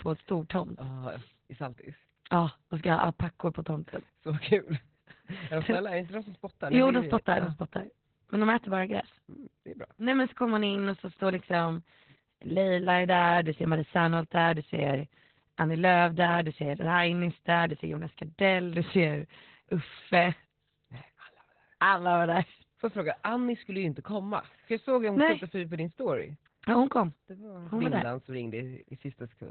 på stor tomt. Ah, I Saltis? Ja, ah, då ska jag ha alpackor på tomten. Så kul. Är de snälla? Är inte de som spottar? jo, de spottar, de spottar. Men de äter bara gräs. Mm, det är bra. Nej men så kommer man in och så står liksom Leila är där, du ser Marie Serneholt där, du ser Annie Lööf där, du ser Rainis där, du ser Jonas Gardell, du ser Uffe. Nej, alla var där. Alla var där. Får jag fråga, Annie skulle ju inte komma. För jag såg ju hon skjuta förbi på din story. Ja hon kom. Det var hon var där. som ringde i, i sista sekund.